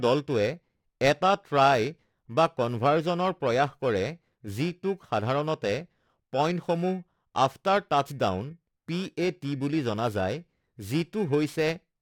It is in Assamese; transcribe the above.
দলটোৱে এটা ট্ৰাই বা কনভাৰ্জনৰ প্ৰয়াস কৰে, যিটোক সাধাৰণতে পইণ্ট(সমূহ)-আফটাৰ-টাচডাউন (পি.এ.টি.) বুলি জনা যায়, যিটো হৈছে